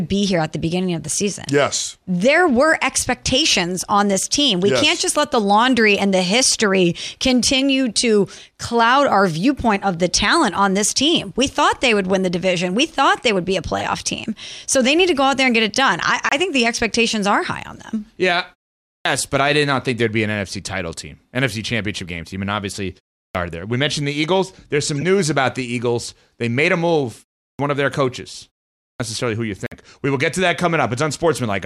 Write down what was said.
be here at the beginning of the season. Yes. There were expectations on this team. We yes. can't just let the laundry and the history continue to cloud our viewpoint of the talent on this team. We thought they would win the division. We thought they would be a playoff team. So they need to go out there and get it done. I, I think the expectations are high on them. Yeah. Yes, but I did not think there'd be an NFC title team, NFC championship game team, and obviously are there. We mentioned the Eagles. There's some news about the Eagles. They made a move one of their coaches. necessarily who you think. We will get to that coming up. It's on on ESPN